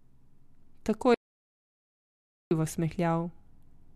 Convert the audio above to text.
Tako nagajivo smehljal.